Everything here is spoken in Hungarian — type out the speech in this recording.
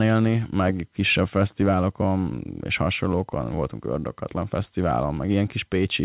zenélni, meg kisebb fesztiválokon és hasonlókon voltunk ördökatlan fesztiválon, meg ilyen kis pécsi,